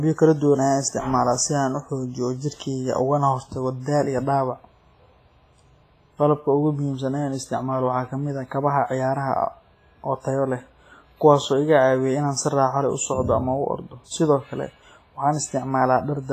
fara badan ayaan isticmaalaa si aan uxoojiyo jirkeyga uguna hor tago daal iyo daawac, qalabka oogu muhiimsan aan isticmaalo waxaa waye kabaha ciyaaraha oo tayo leh, kuwaas oo iga caawiyo inaan si raaxa leh usocdo ama aan u ordo, sido kale waxaan isticmaalaa dar